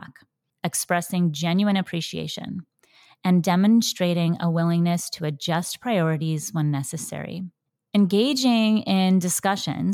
expressing genuine appreciation, and demonstrating a willingness to adjust priorities when necessary. Engaging in discussions